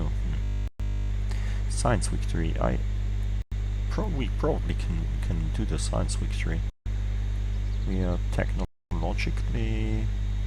hmm. science victory I probably probably can can do the science victory we are technologically